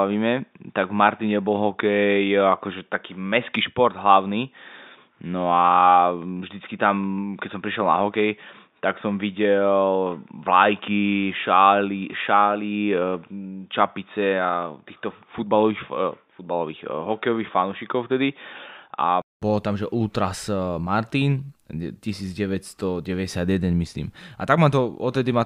bavíme, tak v Martine bol hokej akože taký meský šport hlavný. No a vždycky tam, keď som prišiel na hokej, tak som videl vlajky, šály, šály e, čapice a týchto futbalových, e, futbalových e, hokejových fanúšikov vtedy. A bolo tam, že Ultras Martin, 1991 myslím. A tak ma to, odtedy ma